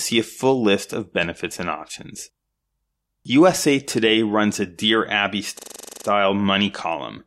see a full list of benefits and options. USA Today runs a Dear Abby style money column,